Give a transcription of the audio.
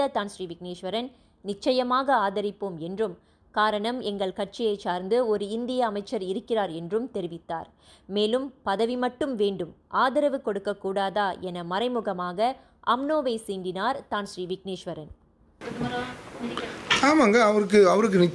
தான் ஸ்ரீ விக்னேஸ்வரன் நிச்சயமாக ஆதரிப்போம் என்றும் காரணம் எங்கள் கட்சியை சார்ந்து ஒரு இந்திய அமைச்சர் இருக்கிறார் என்றும் தெரிவித்தார் மேலும் பதவி மட்டும் வேண்டும் ஆதரவு கொடுக்கக்கூடாதா என மறைமுகமாக அம்னோவை சீண்டினார் தான் ஸ்ரீ விக்னேஸ்வரன் ஆமாங்க அவருக்கு அவருக்கு